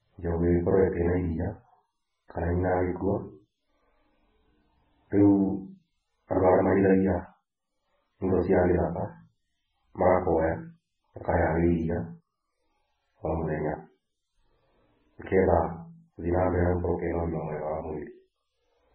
njogu ĩgĩkorwo ĩtirĩ na iria, kana nyina agĩkua, rĩu andũ arĩa marĩithagia indo cia gĩthaka magakũgaya, ũkaheage iria o mũthenya, nĩgetha gũthiĩ nambere gũkorwo kena ũgima mwega wa mwĩrĩ.